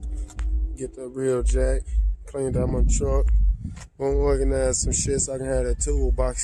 Get the real jack. Cleaned out my trunk. Gonna organize some shit so I can have that toolbox